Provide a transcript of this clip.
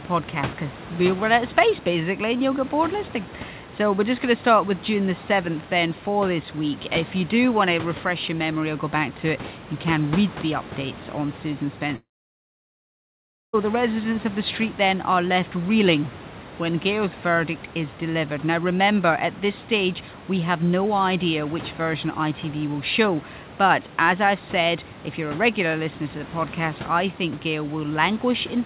podcast because we'll run out of space basically and you'll get bored listening. So we're just going to start with June the 7th then for this week. If you do want to refresh your memory or go back to it, you can read the updates on susanspence.co.uk. the residents of the street then are left reeling when Gail's verdict is delivered. Now, remember, at this stage, we have no idea which version ITV will show. But as I've said, if you're a regular listener to the podcast, I think Gail will languish in